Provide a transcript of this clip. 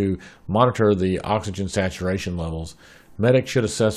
to monitor the oxygen saturation levels. Medics should assess